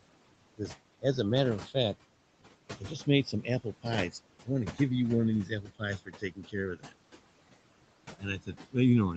He says, As a matter of fact, I just made some apple pies. I want to give you one of these apple pies for taking care of that. And I said, Well, you know,